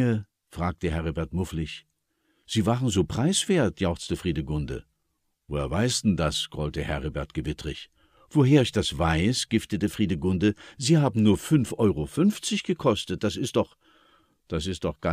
fragte Heribert mufflig. Sie waren so preiswert, jauchzte Friedegunde. Woher weiß denn das? grollte Heribert gewittrig. Woher ich das weiß, giftete Friedegunde, Sie haben nur fünf Euro fünfzig gekostet, das ist doch. Das ist doch